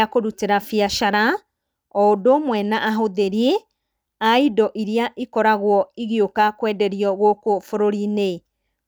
kũrutĩra biacara o ũndũ ũmwe na ahũthĩri a indo iria ikoragwo igĩũka kwenderio gũkũ bũrũri-inĩ.